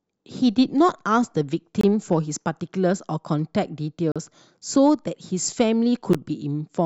he did not ask the victim for his particulars or contact details so that his family could be informed